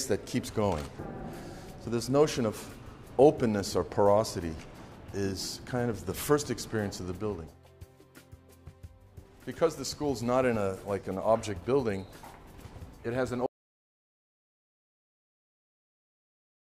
that keeps going. So this notion of openness or porosity is kind of the first experience of the building. Because the school's not in a like an object building, it has an